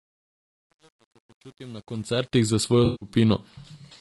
Prav lepo se počutim na koncertih z svojo skupino.